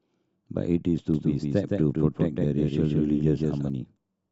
but it is to be step to protect the racial religious harmony